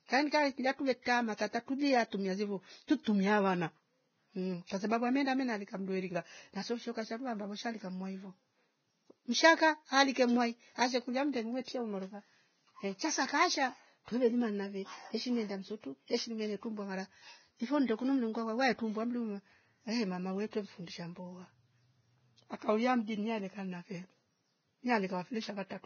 kaenkae gulia kutektuvektama tata tubia tumia zevo tuktuk wana mmh kwasababu ameenda amenda alika mndweli glaa na shunshu kashadua ambova likamwaivo. nsahaka alike mwai aanze kujam ndemwe tio umoroka ehh chasa kaasha tuvelina nnave hesimu eenda msutu eshime herukum mbwamara ifo ndo kun niungwa wawaya tumbua amdunga ehh na mawerte mfungisha mboa. akauia mjini nyia leka mnafe nyia leka filisha vartatuv